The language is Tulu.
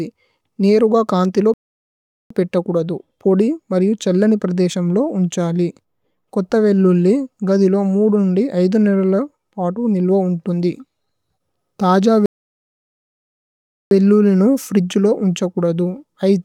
നേരുഗ കന്ഥി ലോ പേത്തകുദദു പോദി മര്രിഉ। ഛല്ലനി പ്രദേശമ് ലോ ഉന്ഛാലി കോഥ വേല്ലുല്ലി। ഗഥിലോ നുദി നില്ലലു പോതു നില്വൌന്തുന്ദി ഥജ। വേല്ലുല്ലിനു ഫ്രിദ്ജി ലോ ഉന്ഛ കുദദു